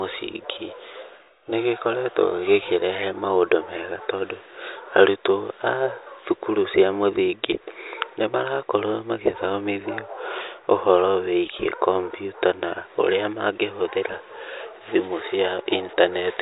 mũcingi, nĩ gĩkoretwo gĩkĩrehe maũndũ mega, tondũ arutwo a thukuru cia mũthingi, nĩmarakorwo magĩthomothio ũhoro wĩgiĩ computer na ũrĩa mangĩhũthĩra thimũ cia intaneti